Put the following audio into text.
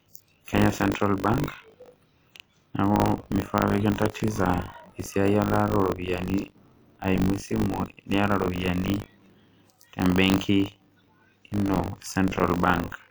KCB. Menare niki tatiza